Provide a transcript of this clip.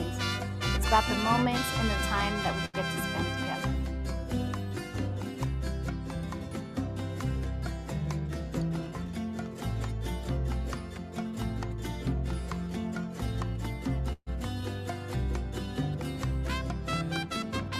about the moments and the time that we get to spend together.